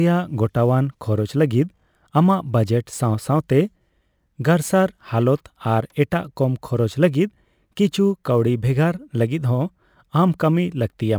ᱨᱮᱭᱟᱜ ᱜᱚᱴᱟᱣᱟᱱ ᱠᱷᱚᱨᱚᱪ ᱞᱟᱹᱜᱤᱫ ᱟᱢᱟᱜ ᱵᱟᱡᱮᱴ ᱥᱟᱣ ᱥᱟᱣᱛᱮ, ᱜᱟᱨᱥᱟᱨ ᱦᱟᱞᱚᱛ ᱟᱨ ᱮᱴᱟᱜ ᱠᱚᱢ ᱠᱷᱚᱨᱚᱪ ᱞᱟᱹᱜᱤᱫ ᱠᱤᱪᱷᱩ ᱠᱟᱹᱣᱰᱤ ᱵᱷᱮᱜᱟᱨ ᱞᱟᱹᱜᱤᱫᱦᱚᱸ ᱟᱢ ᱠᱟᱹᱢᱤ ᱞᱟᱹᱠᱛᱤᱟᱭᱟᱢᱟ